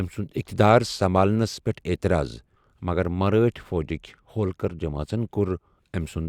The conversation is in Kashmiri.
أمۍ سُنٛد اقتدار سنبھالنٕنَس پیٹھ اعتراض، مگر مرٲٹھاۍ فوٗجِک ہولکر جمٲژن کوٚر ٲمۍ سُنٛد